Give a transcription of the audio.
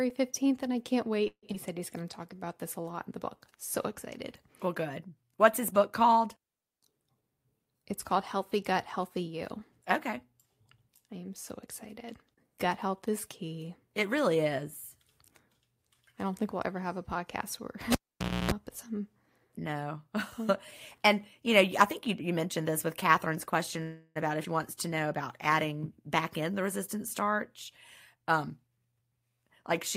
15th and i can't wait and said he's going to talk about this a lot in the book so excited well good what's his book called it's called healthy gut healthy you okay i am so excited Gut health is key. It really is. I don't think we'll ever have a podcast where up at some. No. and, you know, I think you, you mentioned this with Catherine's question about if she wants to know about adding back in the resistant starch. Um, like